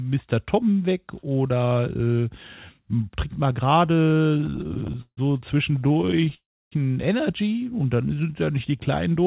Mr. Tom weg oder äh, trinkt mal gerade äh, so zwischendurch ein Energy und dann sind es ja nicht die kleinen